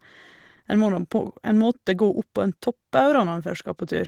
En må nå på g en måte gå opp på en topp òg, da, når en først skal på tur.